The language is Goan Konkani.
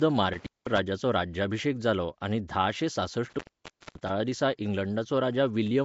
द मार्टियर राजाचो राज्याभिशेक जालो आनी धाशे सांसठ नाताळा दिसा इंग्लंडाचो राजा विल्यम